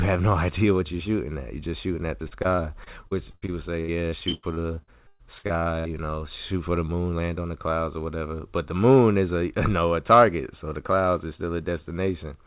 have no idea what you're shooting at. You're just shooting at the sky, which people say, yeah, shoot for the sky, you know, shoot for the moon, land on the clouds or whatever. But the moon is a you know a target, so the clouds are still a destination.